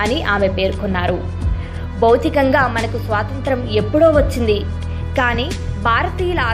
అని ఆమె పేర్కొన్నారు భౌతికంగా మనకు స్వాతంత్రం ఎప్పుడో వచ్చింది కానీ భారతీయుల